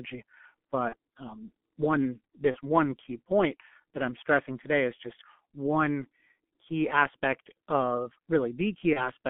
But um, one this one key point that I'm stressing today is just one key aspect of really the key aspect